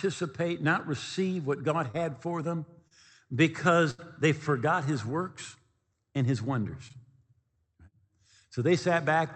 participate, not receive what God had for them? Because they forgot his works and his wonders. So they sat back,